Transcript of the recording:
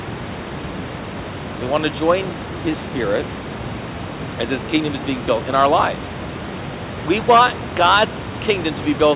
We want to join his spirit as his kingdom is being built in our lives. We want God's kingdom to be built